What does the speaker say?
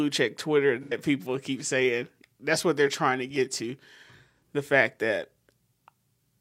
check Twitter that people keep saying. That's what they're trying to get to. The fact that,